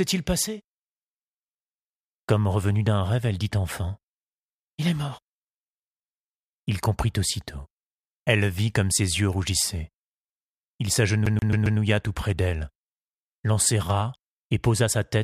s'est-il passé Comme revenue d'un rêve, elle dit enfin Il est mort. Il comprit aussitôt. Elle vit comme ses yeux rougissaient. Il s'agenouilla tout près d'elle, l'enserra et posa sa tête